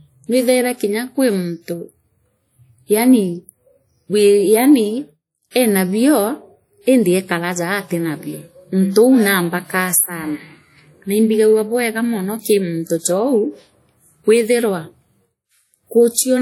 nwithaira kinya kwi muntu yaani wii yaani eenabio indi eekara taa atinabio muntuu nambakaa sana naa imbigagua bwega ki muntu jou kwithirwa guchionaria